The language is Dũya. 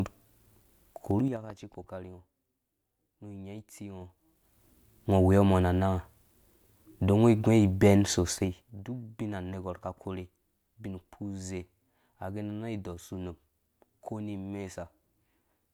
korhu iya kaci kokarha ngɔ nu nya itsi ngɔ ngɔ weyɔ mɔ na nengha don nga gungɔ ibɛn sosei duk ubin anergwar ka korhe ubin kpu ku ze age na nang dɔsu num ko ni imesa